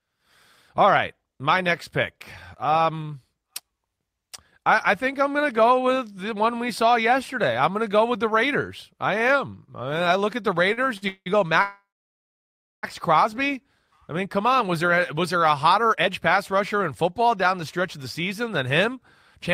All right, my next pick. Um, I, I think I'm going to go with the one we saw yesterday. I'm going to go with the Raiders. I am. I, mean, I look at the Raiders. You go Maxx Crosby. I mean, come on. Was there a, was there a hotter edge pass rusher in football down the stretch of the season than him?